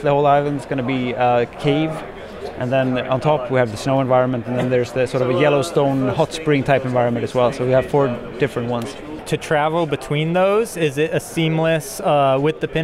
the whole island is going to be a uh, cave. And then on top we have the snow environment, and then there's the sort of a Yellowstone hot spring type environment as well. So we have four different ones to travel between those? Is it a seamless uh, with the